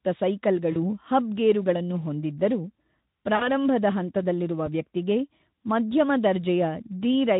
ಸೈಕಲ್‌ಗಳು ಹಬ್ ಗೇರುಗಳನ್ನು ಹೊಂದಿದ್ದರೂ, ಪ್ರಾರಂಭದ ಹಂತದಲ್ಲಿರುವ ವ್ಯಕ್ತಿಗೆ ಮಧ್ಯಮ ದರ್ಜೆಯ ಡಿರೈಲರ್‌